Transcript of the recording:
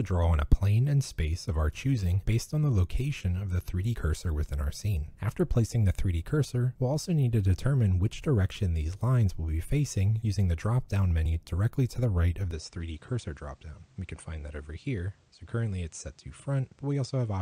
draw on a plane and space of our choosing based on the location of the 3D cursor within our scene. After placing the 3D cursor, we'll also need to determine which direction these lines will be facing using the drop-down menu directly to the right of this 3D cursor drop-down. We can find that over here. So currently it's set to front, but we also have